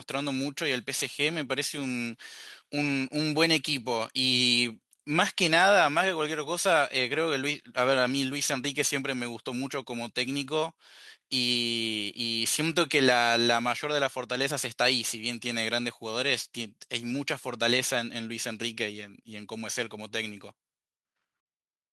demostrando mucho y el PSG me parece un, un, un buen equipo y... Más que nada, más que cualquier cosa, eh, creo que Luis, a ver, a mí Luis Enrique siempre me gustó mucho como técnico. Y, y siento que la, la mayor de las fortalezas está ahí, si bien tiene grandes jugadores, ti- hay mucha fortaleza en, en Luis Enrique y en, y en cómo es él como técnico.